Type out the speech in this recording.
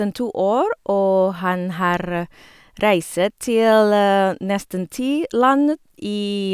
to år, og han har reise til nesten ti land i